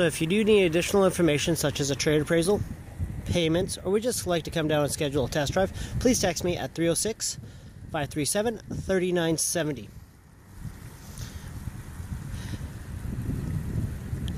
if you do need additional information such as a trade appraisal, payments, or would just like to come down and schedule a test drive, please text me at 306 537 3970.